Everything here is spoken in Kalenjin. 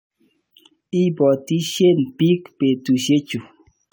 Ipotisye piik petusye chu.